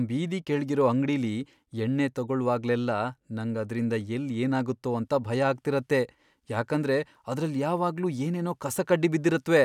ಬೀದಿ ಕೆಳ್ಗಿರೋ ಅಂಗ್ಡಿಲಿ ಎಣ್ಣೆ ತಗೊಳ್ವಾಗ್ಲೆಲ್ಲ ನಂಗ್ ಅದ್ರಿಂದ ಎಲ್ಲ್ ಏನಾಗತ್ತೋ ಅಂತ ಭಯ ಆಗ್ತಿರತ್ತೆ, ಯಾಕಂದ್ರೆ ಅದ್ರಲ್ ಯಾವಾಗ್ಲೂ ಏನೇನೋ ಕಸಕಡ್ಡಿ ಬಿದ್ದಿರತ್ವೆ.